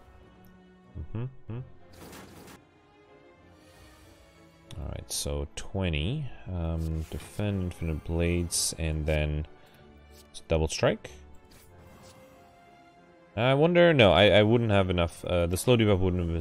Mm -hmm. Alright, so 20. Um, defend, infinite blades, and then double strike. I wonder, no, I, I wouldn't have enough, uh, the slow debuff wouldn't have been